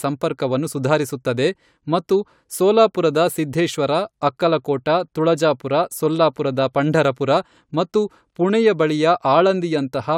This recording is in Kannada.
ಸಂಪರ್ಕವನ್ನು ಸುಧಾರಿಸುತ್ತದೆ ಮತ್ತು ಸೋಲಾಪುರದ ಸಿದ್ಧೇಶ್ವರ, ಅಕ್ಕಲಕೋಟ, ತುಳಜಾಪುರ, ಸೊಲ್ಲಾಪುರದ ಪಂಢರಪುರ ಮತ್ತು ಪುಣೆ ಬಳಿಯ ಆಳಂದಿಯಂತಹ